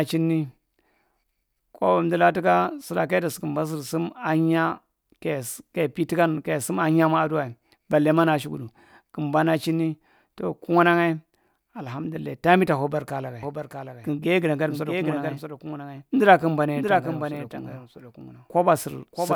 banachinni ko emdulaa kobora keyeta sukumba sirsim ahinya keyesi keya pitukan keye sim ahenyae ma duwae balema naa ashu kudu gum bana chimni tow kugna’ngae alahamdullai taambi ta how barka lagae gin giye guda gadi sudna kugna’ngae emdura kug banaye tang gaadi sutdar kugna kobo sur sur